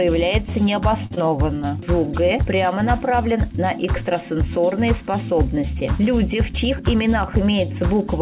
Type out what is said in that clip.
проявляется необоснованно. Звук Г прямо направлен на экстрасенсорные способности. Люди, в чьих именах имеется буква